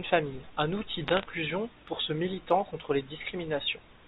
famille, un outil d'inclusion pour ce militant contre les discriminations.